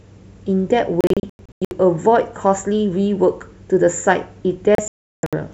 in that way you avoid costly rework to the site it there's an error